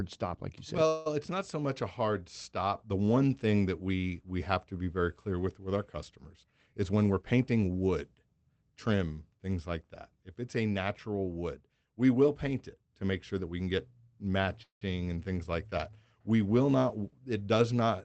stop, like you said. Well, it's not so much a hard stop. The one thing that we we have to be very clear with with our customers is when we're painting wood, trim, things like that. If it's a natural wood, we will paint it to make sure that we can get matching and things like that. We will not. It does not